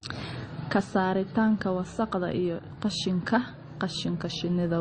Ka saaritaanka wasakhda iyo qashinka qashinka shinnida